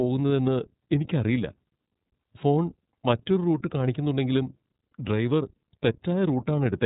പോകുന്നെന്ന് എനിക്കറിയില്ല. ഫോൺ മറ്റൊരു റൂട്ട് കാണിക്കുന്നുണ്ടെങ്കിലും ഡ്രൈവർ തെറ്റായ റൂട്ട് ആണ് എടുത്തേ.